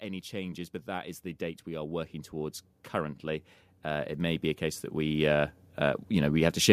any changes. But that is the date we are working towards currently. Uh, it may be a case that we, uh, uh, you know, we have to shift